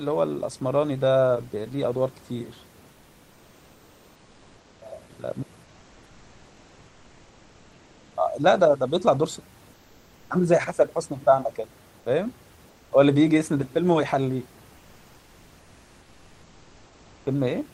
اللي هو الأسمراني ده ب- ليه أدوار كتير لا م- آه، لا، ده ده بيطلع دور عامل زي حسن حسني بتاعنا كده فاهم هو اللي بيجي يسند الفيلم ويحليه فيلم ايه